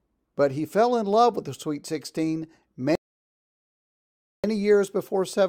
But he fell in love with the Sweet 16 many years before